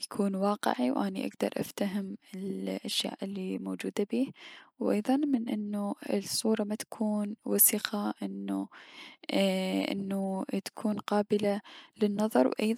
يكون واقعي و و اني اكدر افتهم الأشياء الموجودة بيه و ايضا من انو الصورة متكون وسخة من انو تكون قابلة للنظر و ايضا